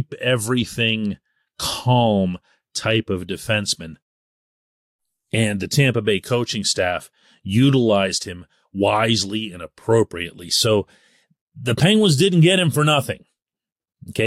everything calm type of defenseman. And the Tampa Bay coaching staff utilized him wisely and appropriately. So the Penguins didn't get him for nothing. Okay.